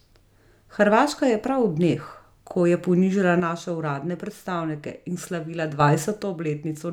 Hrvaška je prav v dneh, ko je ponižala naše uradne predstavnike in slavila dvajseto obletnico